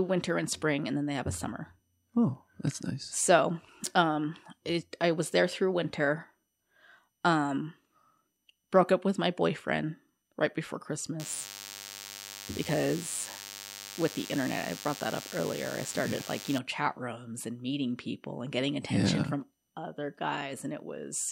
winter and spring, and then they have a summer. Oh, that's nice. So, um, it, I was there through winter. Um, broke up with my boyfriend right before Christmas because with the internet, I brought that up earlier. I started yeah. like you know chat rooms and meeting people and getting attention yeah. from other guys and it was